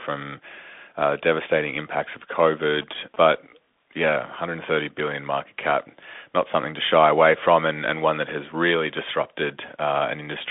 from uh, devastating impacts of covid but yeah 130 billion market cap not something to shy away from and, and one that has really disrupted uh, an industry